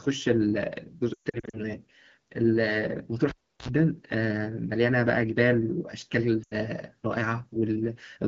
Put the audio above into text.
تخش ال- الجزء التاني منه يعني ال- مطروح جدا آه، مليانة بقى جبال وأشكال آه، رائعة والمياه